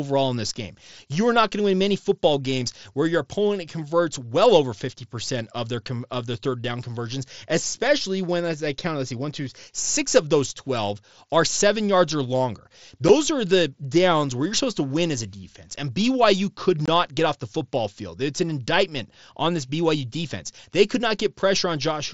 overall in this game. You are not going to win many football games where your opponent converts well over 50% of their com- of their third down conversions, especially when, as I count, let's see, one, two, six of those 12 are seven yards or longer. Those are the downs where you're supposed to win as a defense, and BYU could not get off the football field. It's an indictment on this BYU defense. They could not get pressure on Josh